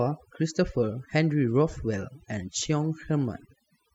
Wah Christopher Henry Rothwell and Chong Heman